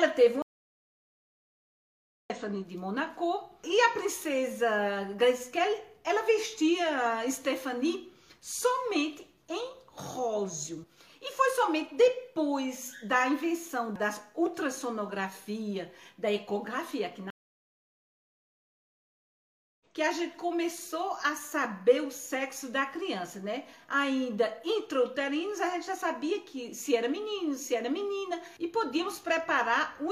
teve uma Stephanie de Monaco, e a princesa Grace Kelly, ela vestia Stephanie somente em Rósio. E foi somente depois da invenção da ultrassonografia, da ecografia aqui na que a gente começou a saber o sexo da criança, né? Ainda intrauterinos, a gente já sabia que se era menino, se era menina, e podíamos preparar um